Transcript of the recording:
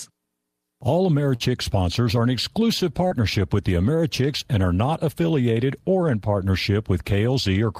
All AmeriChicks sponsors are an exclusive partnership with the AmeriChicks and are not affiliated or in partnership with KLZ or